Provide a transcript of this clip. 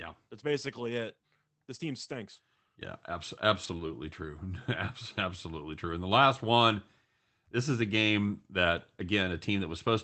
Yeah, that's basically it. This team stinks. Yeah, abs- absolutely true. absolutely true. And the last one, this is a game that, again, a team that was supposed